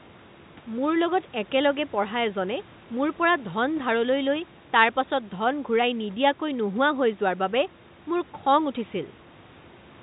মোৰ লগত একেলগে পঢ়া এজনে মোৰ পৰা ধন ধাৰলৈ লৈ তাৰ পাছত ধন ঘূৰাই নিদিয়াকৈ নোহোৱা হৈ যোৱাৰ বাবে মোৰ খং উঠিছিল।